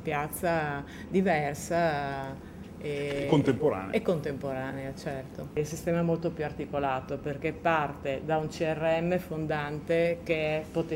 piazza diversa. E, eh, e, contemporanea. E contemporanea, certo. Il sistema è molto più articolato perché parte da un CRM fondante che è